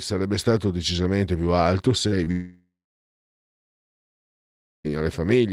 sarebbe stato decisamente più alto, 6,9, alle famiglie.